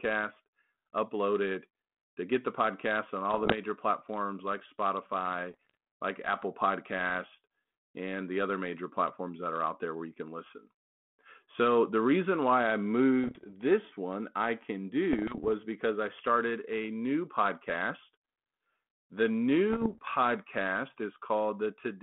podcast, upload it, to get the podcast on all the major platforms like Spotify, like Apple Podcast, and the other major platforms that are out there where you can listen. So the reason why I moved this one I can do was because I started a new podcast. The new podcast is called the Today